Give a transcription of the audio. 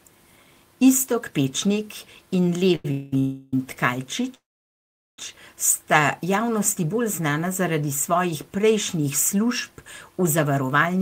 Iztok Pečnik in Levin Tkalčič sta javnosti bolj znana zaradi svojih prejšnjih služb v zavarovalnici